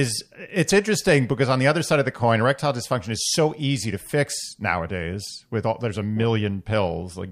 is it's interesting because on the other side of the coin erectile dysfunction is so easy to fix nowadays with all there's a million pills like